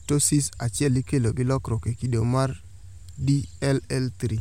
dysostosis achiel ikelo gi lokruok e kido mar DLL3